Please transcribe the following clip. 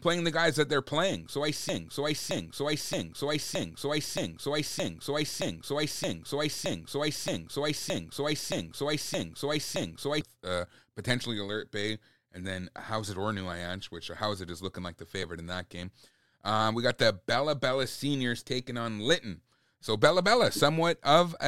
playing the guys that they're playing. So I see, with uh, potentially Alert Bay and then How's It or New Aiyansh, which How's is looking like the favorite in that game. Um, we got the Bella Bella seniors taking on Lytton. So Bella Bella, somewhat of